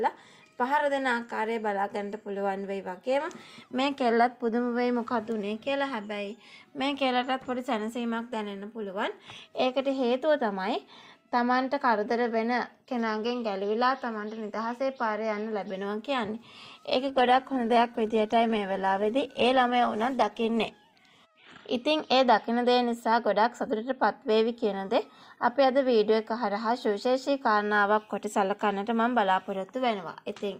පහර දෙන ආකාරය බලාගන්න පුළුවන් වෙයි වගේම මේ කෙල්ලත් පුදුම වෙයි මොකද උනේ කියලා හැබැයි මේ කෙල්ලටත් පොඩි සැනසීමක් දැනෙන්න පුළුවන් ඒකට හේතුව තමයි තමන්ට කරදර වෙන කෙනාගෙන් ගැලවිලා තමන්ට නිදහසේ පාරේ යන්න ලැබෙනවා කියන්නේ. ඒක ගොඩක් හොඳ දෙයක් විදියටයි මේ වෙලාවේදී ඒ ළමයා වුණත් දකින්නේ. ඉතින් ඒ දකින දේ නිසා ගොඩක් සතුටටපත් වේවි කියන දේ අපි අද වීඩියෝ එක හරහා සුවිශේෂී කාරණාවක් කොට සලකන්නට මම බලාපොරොත්තු වෙනවා. ඉතින්